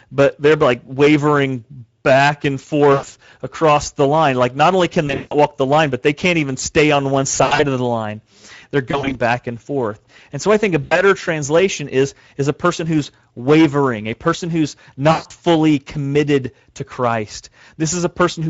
but they're like wavering back and forth across the line. Like, not only can they not walk the line, but they can't even stay on one side of the line. They're going back and forth. And so I think a better translation is, is a person who's wavering, a person who's not fully committed to Christ. This is a person who